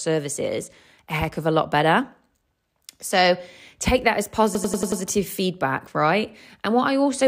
services a heck of a lot better. So take that as positive feedback, right? And what I also